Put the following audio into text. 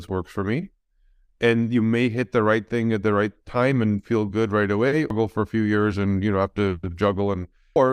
works for me. And you may hit the right thing at the right time and feel good right away, struggle for a few years and, you know, have to juggle and or